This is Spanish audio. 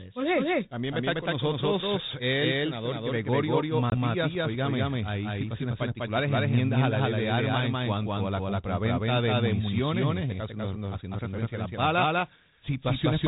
de eso. También va a estar con nosotros el senador Gregorio Matías. óigame hay situaciones particulares, enmiendas a la ley de armas en cuanto a la compraventa de municiones, en este caso haciendo, referencia a las balas, situaciones